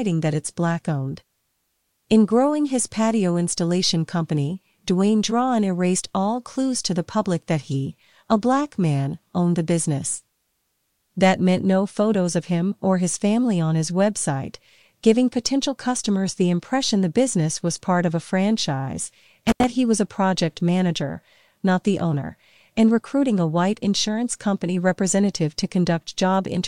that it's black owned. In growing his patio installation company, Dwayne Drawn erased all clues to the public that he, a black man, owned the business. That meant no photos of him or his family on his website, giving potential customers the impression the business was part of a franchise, that he was a project manager, not the owner, and recruiting a white insurance company representative to conduct job